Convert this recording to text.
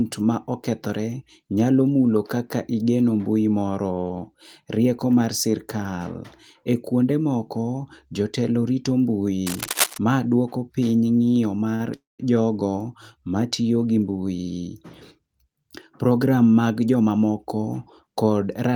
ma okethore, nyalo mulo kaka igeno mbui moro. Rieko mar sirkal: e kuonde moko, jotelo rito mbui. Ma dwoko piny ng'iyo mar jogo ma tiyo gi mbui. Program mag joma moko kod